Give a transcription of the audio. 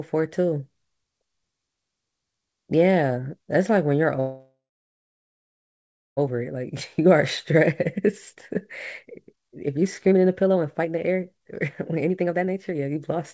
before too. Yeah, that's like when you're over it. Like you are stressed. If you screaming in the pillow and fighting the air or anything of that nature, yeah, you've lost